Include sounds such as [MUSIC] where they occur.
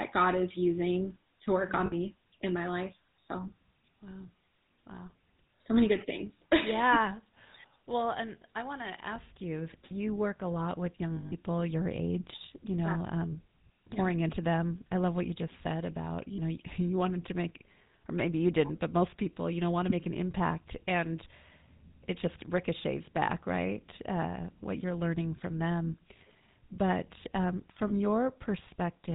God is using to work on me in my life. So, wow. Wow. So many good things. [LAUGHS] yeah. Well, and I want to ask you you work a lot with young people your age, you know, um, yeah. um, pouring yeah. into them. I love what you just said about, you know, [LAUGHS] you wanted to make or maybe you didn't, but most people, you know, want to make an impact and it just ricochets back, right? Uh, what you're learning from them. But um, from your perspective,